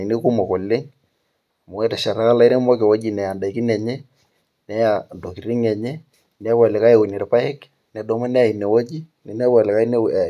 kumok oleng. oteshataka ilairemok ewueji neya ntokitin enye. inepu olikae eunito irpaek nedumu neya ine wueji. ninepu olikae